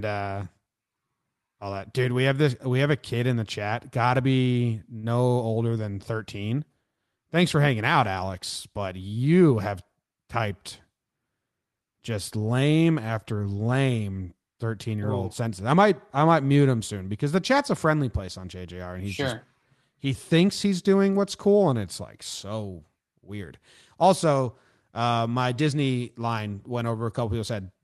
uh all that. Dude, we have this we have a kid in the chat. Gotta be no older than thirteen. Thanks for hanging out, Alex. But you have typed just lame after lame 13 year old sentences. I might I might mute him soon because the chat's a friendly place on JJR and he's sure. just he thinks he's doing what's cool and it's like so Weird. Also, uh, my Disney line went over. A couple people said,